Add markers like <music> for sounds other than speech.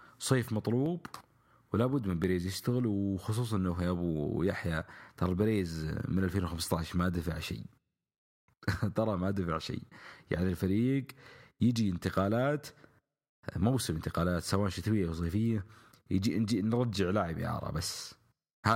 صيف مطلوب ولا بد من بيريز يشتغل وخصوصا انه يا ابو يحيى ترى بريز من 2015 ما دفع شيء <laughs> ترى ما دفع شيء يعني الفريق يجي انتقالات موسم انتقالات سواء شتويه او صيفيه يجي نرجع لاعب يا بس